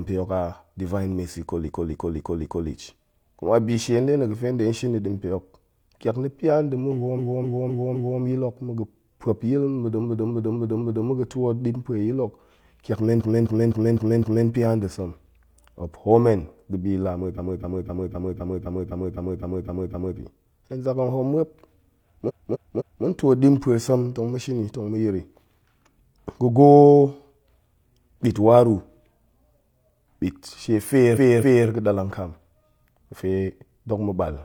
pe hok a divine mercy college, kuma bi shie nɗe no ga̱fe hen ɗe shin i nɗi pe hok, ƙiak na̱ pia nda̱ mu hom yil hok, mu ga̱ pop yil, ma̱ɗem muga̱ twoot ɗi pue nyil hok, ƙiak men pia nda̱ sem, muop hoom hen ga̱bi la muop i, hen zak hen hoom muop, ma̱n twoot ɗi npue sem tong ma̱ shin i, tong ma̱ yir i, ga̱ goo, ɓit waruu, ɓit shie feer ga̱ ɗalang kam ga̱fe dok ma̱ ɓal